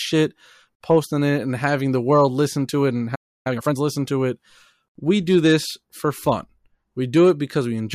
shit posting it and having the world listen to it and having our friends listen to it. We do this for fun. We do it because we enjoy